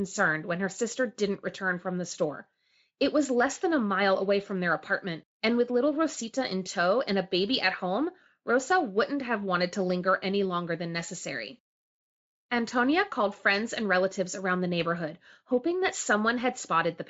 concerned when her sister didn't return from the store. It was less than a mile away from their apartment, and with little Rosita in tow and a baby at home, Rosa wouldn't have wanted to linger any longer than necessary. Antonia called friends and relatives around the neighborhood, hoping that someone had spotted the